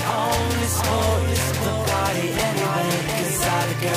away